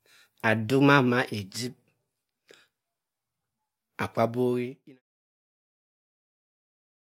aduk mama ejib akwa abohi yina ama arab edibi cho